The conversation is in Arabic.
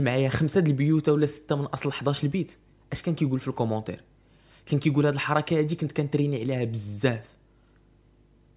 معايا خمسه د البيوت ولا سته من اصل 11 بيت اش كان كيقول في الكومونتير كان كيقول هاد الحركه هادي كنت كنتريني عليها بزاف